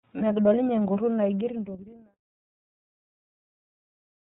Medol ninye enkuruna aiger intokitin naajo irkulie meeta enkanyit